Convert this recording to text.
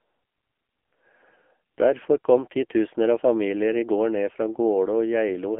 Derfor kom titusener av familier i går ned fra Gålå, Geilo,